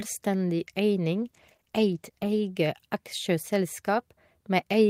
sjølvstendig eining, eit eige aksjeselskap med